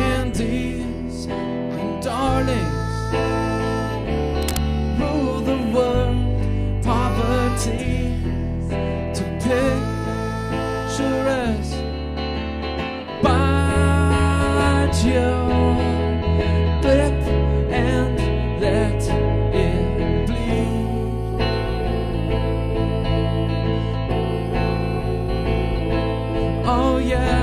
And darling,